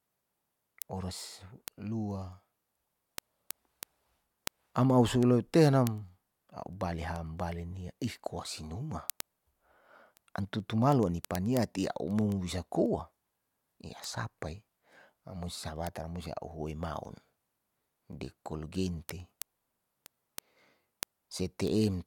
Orasi lua am sulo tehan nam a'u bale ham, bale nia iss koa sinuma an tutu malo ania paniati a'u mumo bisa koa nia sapa e, musi sabatan musi a'u huwoi maun, dekolgen'te, setem'te